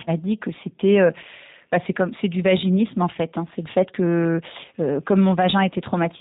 m'a dit que c'était euh, bah c'est comme c'est du vaginisme en fait. Hein. C'est le fait que euh, comme mon vagin était traumatisé,